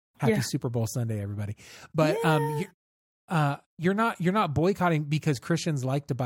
happy yeah. Super Bowl Sunday, everybody. But um, yeah. um, you're, uh, you're not you're not boycotting because Christians like to buy